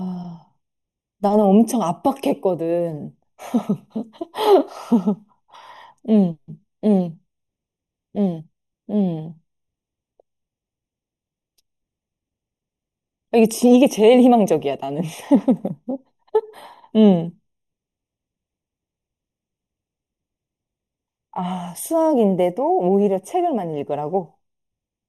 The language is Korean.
아, 나는 엄청 압박했거든. 응, 응, 응, 응. 이게, 지- 이게 제일 희망적이야, 나는. 응 아, 수학인데도 오히려 책을 많이 읽으라고?